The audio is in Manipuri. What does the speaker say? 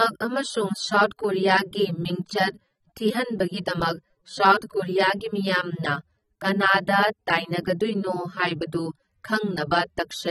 ꯑꯃꯁꯨꯡ ꯁꯥꯎꯠ ꯀꯣꯔꯤꯌꯥꯒꯤ ꯃꯤꯡꯆꯠ ꯊꯤꯍꯟꯕꯒꯤꯗꯃꯛ ꯁꯥꯎꯠ ꯀꯣꯔꯤꯌꯥꯒꯤ ꯃꯤꯌꯥꯝꯅ ꯀꯅꯥꯗ ꯇꯥꯏꯅꯒꯗꯣꯏꯅꯣ ꯍꯥꯏꯕꯗꯨ ꯈꯪꯅꯕ ꯇꯛꯁꯜꯂꯤ꯫